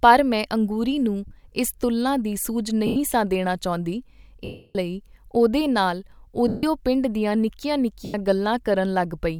ਪਰ ਮੈਂ ਅੰਗੂਰੀ ਨੂੰ ਇਸ ਤੁਲਨਾ ਦੀ ਸੂਝ ਨਹੀਂ ਸਾਂ ਦੇਣਾ ਚਾਹੁੰਦੀ, ਲਈ ਉਹਦੇ ਨਾਲ ਉਹਦਿਓ ਪਿੰਡ ਦੀਆਂ ਨਿੱਕੀਆਂ ਨਿੱਕੀਆਂ ਗੱਲਾਂ ਕਰਨ ਲੱਗ ਪਈ.